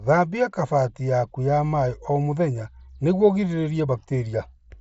Thambia kabati yaku ya maĩ o mũthenya nĩguo ũgirĩrĩrie bakteria.